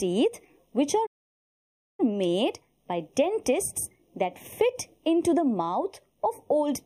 teeth which are made by dentists that fit into the mouth of old